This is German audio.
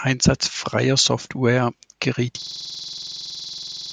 Einsatz freier Software geriet